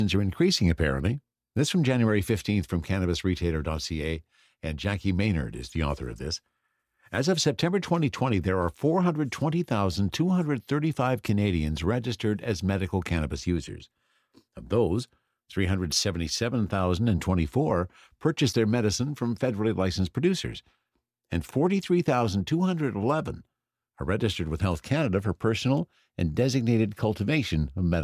are increasing, apparently. This from January 15th from cannabisretailer.ca, and Jackie Maynard is the author of this. As of September 2020, there are 420,235 Canadians registered as medical cannabis users. Of those, 377,024 purchased their medicine from federally licensed producers, and 43,211 are registered with Health Canada for personal and designated cultivation of medical